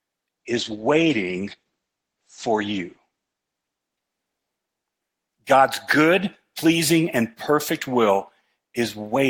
is waiting for you. God's good, pleasing, and perfect will is waiting,